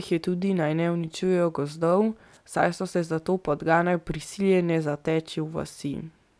jih je tudi, naj ne uničujejo gozdov, saj so se zato podgane prisiljene zateči v vasi.